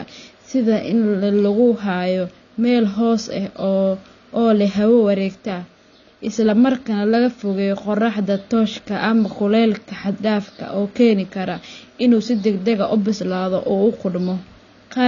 sida in lagu hayo meel hoos leh oo leh hawo wareegta, isla markaana laga fogeeyo qorraxda tooska ah ama kulaylka xad dhaafka ah oo keeni kara inuu si degdeg ah u bislaado oo uu qudhmo. Qaar